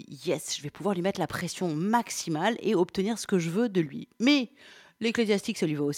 Yes, je vais pouvoir lui mettre la pression maximale et obtenir ce que je veux de lui. Mais l'ecclésiastique, ça lui va